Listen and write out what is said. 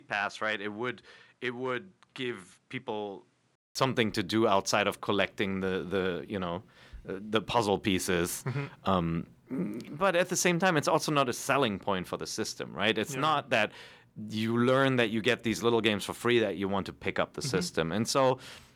Pass, right, it would it would give people something to do outside of collecting the the you know the puzzle pieces. Mm-hmm. Um, but at the same time, it's also not a selling point for the system, right? It's yeah. not that you learn that you get these little games for free that you want to pick up the mm-hmm. system, and so